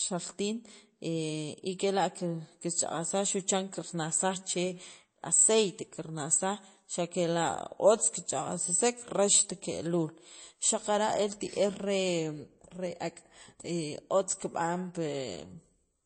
xaltiin y kela kir chaq'ajsaaj xuchan kirnajsaaj che aciete kirnajsaaj xakela' otz' ki chaq'ajsiseek reex keluul xaqara' el tieej re re ak' otz' kib'an pi